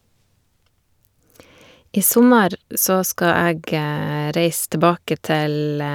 I sommer så skal jeg reise tilbake til